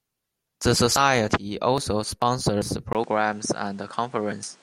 The Society also sponsors programs and conferences.